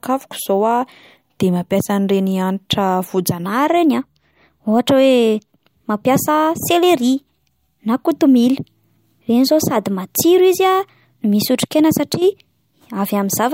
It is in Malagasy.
sakafoko zao a, de mampiasa an'ireny hanitra voajanahary reny aho, ohatra hoe mampiasa selery na kotomila, ireny zao sady matsiro izy a, no misy otrikaina satria avy amin'ny